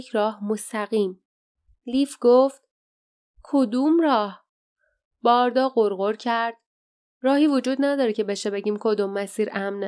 راه مستقیم. لیف گفت کدوم راه؟ باردا غرغر کرد. راهی وجود نداره که بشه بگیم کدوم مسیر امنه.